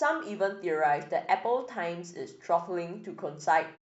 some even theorised that Apple times its throttling to coincide with